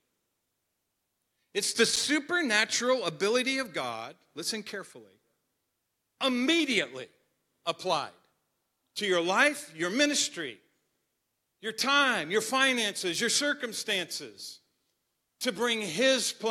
It's the supernatural ability of God, listen carefully, immediately applied to your life, your ministry, your time, your finances, your circumstances, to bring His